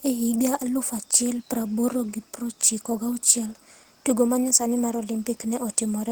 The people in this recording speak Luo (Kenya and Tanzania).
e higa 1896,tugo ma nyasani mar Olimpik ne otimore